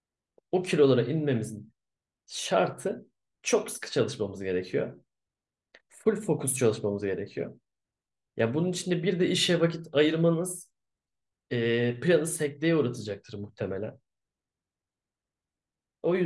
o kilolara inmemizin şartı çok sıkı çalışmamız gerekiyor. Full fokus çalışmamız gerekiyor. Ya bunun içinde bir de işe vakit ayırmanız e, planı sekteye uğratacaktır muhtemelen. O